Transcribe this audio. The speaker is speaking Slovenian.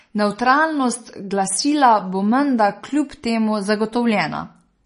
Nevtralnost glasila bo menda kljub temu zagotovljena.